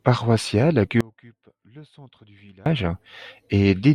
paroissiale, qui village, est